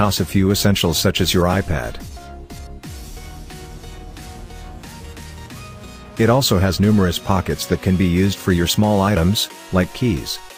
toss a few essentials such as your iPad. It also has numerous pockets that can be used for your small items, like keys,